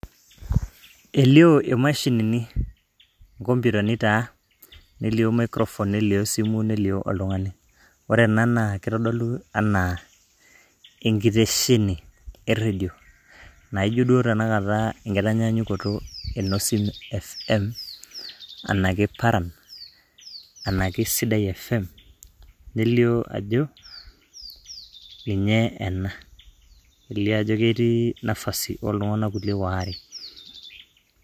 elio imashinini, iinkoputani taa nelio microphone nelio esimu nelio oltung'ani, ore ena naa keitodolu enaa enkitesheni ee redio. naijo duo taata enkitanyaanyukoto ee nosim fm anake paran enake sidai fm nelio ajo ninye ena. nelio ajo ketii nafasi oo iltung'anak kulie waare.